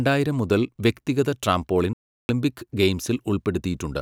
രണ്ടായിരം മുതൽ, വ്യക്തിഗത ട്രാംപോളിൻ ഒളിമ്പിക് ഗെയിംസിൽ ഉൾപ്പെടുത്തിയിട്ടുണ്ട്.